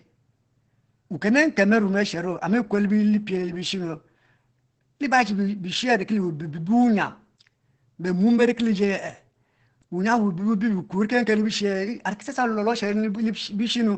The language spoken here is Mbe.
wuken enken arumo ashero ami kue nu lebishi nu liba che bishie ariki le bi be wuyiam be muom baiki lifi aye wuyiam ari ki ta lap lo lo ashero le bishi nu